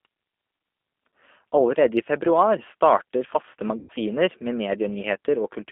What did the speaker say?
Allerede i februar starter faste magasiner med medienyheter og